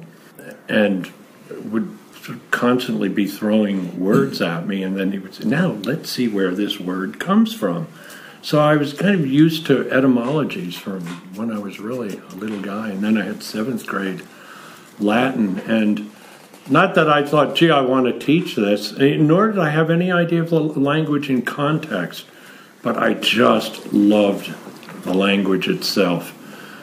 and would constantly be throwing words at me. And then he would say, Now let's see where this word comes from. So I was kind of used to etymologies from when I was really a little guy. And then I had seventh grade Latin. And not that I thought, gee, I want to teach this, eh, nor did I have any idea of the language in context, but I just loved the language itself.